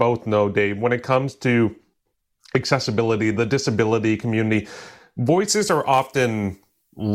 both know, Dave, when it comes to accessibility, the disability community, voices are often